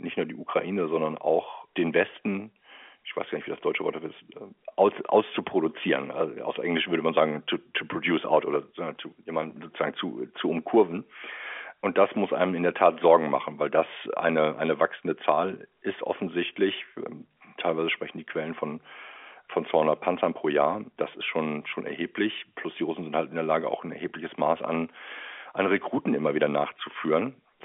nicht nur die Ukraine, sondern auch den Westen ich weiß gar nicht, wie das deutsche Wort dafür ist, äh, aus, auszuproduzieren. Also aus Englisch würde man sagen, to, to produce out oder zu, jemanden sozusagen zu, zu umkurven. Und das muss einem in der Tat Sorgen machen, weil das eine, eine wachsende Zahl ist offensichtlich. Ähm, teilweise sprechen die Quellen von von 200 Panzern pro Jahr. Das ist schon, schon erheblich. Plus die Russen sind halt in der Lage, auch ein erhebliches Maß an, an Rekruten immer wieder nachzuführen.